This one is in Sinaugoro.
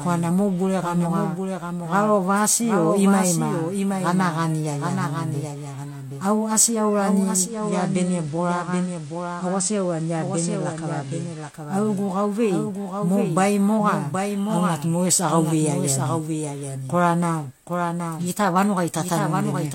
korana mo burega moga garo vasi o imaima gana gani iaia bene au asi aurani ia bene boraga au asi aurani ia bene lakava be au gegu gauvei mo bai moga auna tu mogesi agauvei iagiani korana gita vanugai ta tanuni bene.